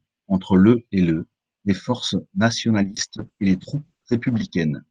entre le et le les forces nationalistes et les troupes républicaines.